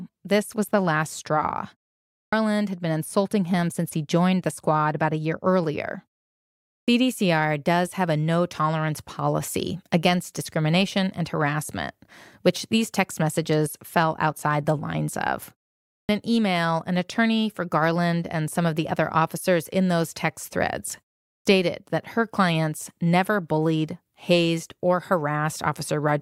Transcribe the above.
this was the last straw. Garland had been insulting him since he joined the squad about a year earlier. CDCR does have a no tolerance policy against discrimination and harassment, which these text messages fell outside the lines of. an email, an attorney for Garland and some of the other officers in those text threads stated that her clients never bullied, hazed, or harassed Officer